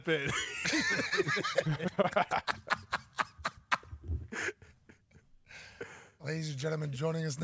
in. Ladies and gentlemen, joining us